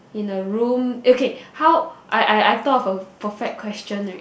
in a room okay how I I though of a perfect question already